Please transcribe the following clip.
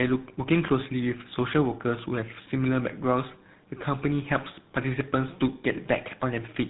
working closely with social workers who have similar backgrounds the company helps participants get back on their feet